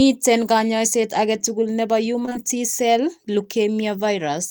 Momiten kanyaiset age tugul nebo human T cell leukemia virus